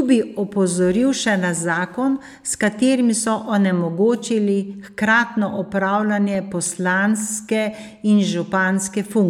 bi opozoril še na zakon, s katerim so onemogočili hkratno opravljanje poslanske in županske